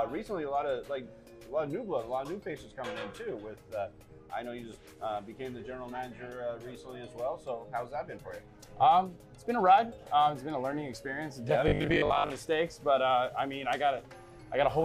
recently a lot of like a lot of new blood, a lot of new faces coming in too. With uh, I know you just uh, became the general manager uh, recently as well. So how's that been for you? Um, it's been a ride. Um, it's been a learning experience. It's Definitely going to be a lot of mistakes, but uh, I mean, I got it. I got a whole